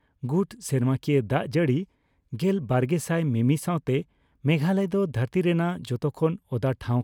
ᱜᱷᱩᱸᱴ ᱥᱮᱨᱢᱟᱠᱤᱭᱟᱹ ᱫᱟᱜᱼᱡᱟᱹᱲᱤ ᱜᱮᱞᱵᱟᱨᱜᱮᱥᱟᱭ ᱢᱤᱢᱤ ᱥᱟᱣᱛᱮ, ᱢᱮᱜᱷᱟᱞᱚᱭ ᱫᱚ ᱫᱷᱟᱹᱨᱛᱤ ᱨᱮᱱᱟᱜ ᱡᱚᱛᱚᱠᱷᱚᱱ ᱚᱫᱟ ᱴᱷᱟᱣ